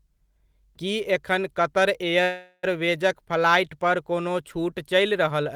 की एखन क़तर एयरवेजक फ्लाइट पर कोनो छूट चलि रहल